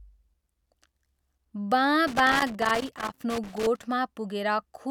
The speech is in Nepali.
बाँऽ बाँऽ गाई आफ्नो गोठमा पुगेर